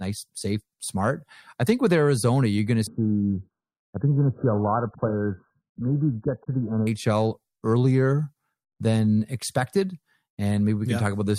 nice, safe, smart. I think with Arizona, you're going to see, I think you're going to see a lot of players maybe get to the NHL earlier than expected. And maybe we can yeah. talk about this